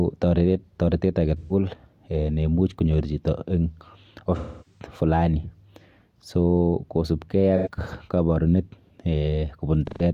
toretet aketukul eh neimuch konyor chito eng flani. so Kosupkei kaborunet eh kobun toketap